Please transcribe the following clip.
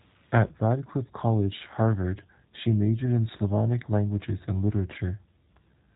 At Radcliffe College, Harvard, she majored in Slavonic Languages and Literature.